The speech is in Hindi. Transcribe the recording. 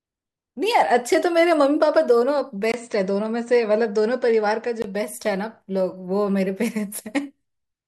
नहीं यार अच्छे तो मेरे मम्मी पापा दोनों बेस्ट है दोनों में से मतलब दोनों परिवार का जो बेस्ट है ना लोग वो मेरे पेरेंट्स हैं